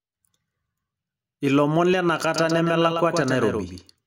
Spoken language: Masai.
ilomon lenakata nemelakua tenairobi